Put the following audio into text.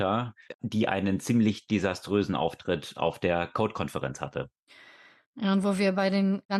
Twitter, die einen ziemlich desaströsen Auftritt auf der Code-Konferenz hatte. Ja, und wo wir bei den